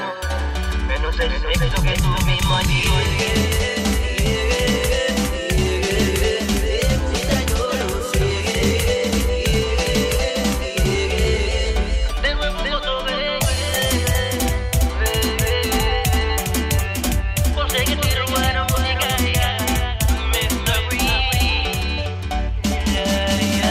ignora, menos el sexo que tuvimos allí.